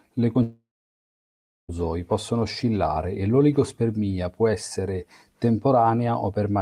Le spermatozoi possono oscillare e l'oligospermia può essere temporanea o